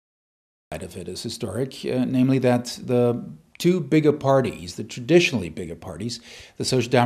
side of it is historic, uh, namely that the two bigger parties, the traditionally bigger parties, the Social